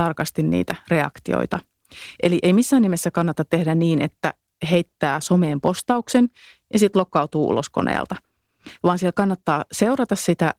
tarkasti niitä reaktioita. Eli ei missään nimessä kannata tehdä niin, että heittää someen postauksen ja sitten lokkautuu ulos koneelta – vaan siellä kannattaa seurata sitä,